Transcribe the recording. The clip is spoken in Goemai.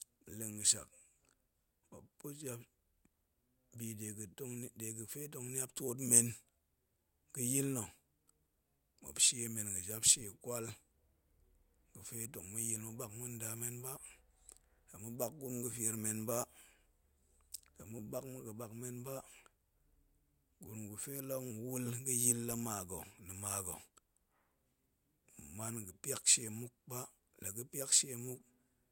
ma̱leng ga̱ shak, muop pa̱ jap muop bi de ga̱fe tong niap twoot men ga̱yil nna̱, muop shie men ga̱ jab shie kwal ga̱fe tong ma̱ya̱a̱l ma̱ɓak ma̱n da men ba, tong ma̱ɓak gurum ga̱fier men ba, la ma̱ɓak ma̱ga̱ɓak men ba, gurum gafe la nwul ga̱yil la maga̱, ni maga̱ man ga̱pyak shie muk ba, la ga̱ pyak shie muk lawa